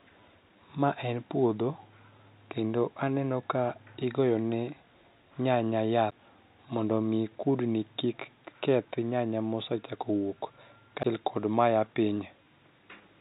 Ma en puodho kendo aneno ka igoyo ne nyanya yath mondo mi kudni kik keth nyanya mosechako wuok kaachiel kod mayaa piny